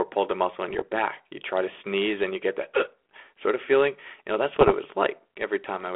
pulled a muscle in your back, you try to sneeze and you get that uh, sort of feeling. You know, that's what it was like every time I